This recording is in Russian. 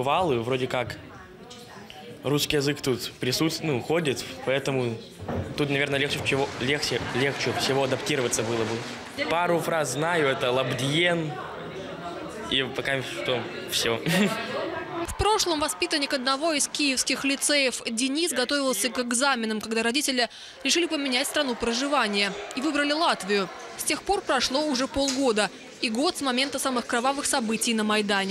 бывал, и вроде как русский язык тут присутствует, ну, ходит, поэтому тут, наверное, легче, чего, легче, легче всего адаптироваться было бы. Пару фраз знаю, это «лабдиен», и пока что все. В прошлом воспитанник одного из киевских лицеев Денис готовился к экзаменам, когда родители решили поменять страну проживания и выбрали Латвию. С тех пор прошло уже полгода и год с момента самых кровавых событий на Майдане.